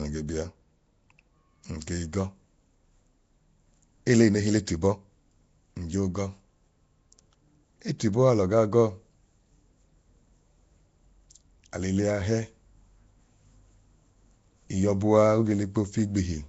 nun ge bia nkei gọ. Olei ne hi l'etibọ, njoo gọọ, etibọ a alọ gaa gọọ aliili a hẹ. iyọbua oge l'ikpo fiigbihi